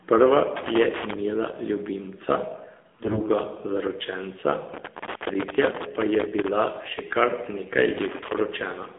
Prva je imela ljubimca, druga zaročenca, tretja pa je bila že kar nekaj let poročena.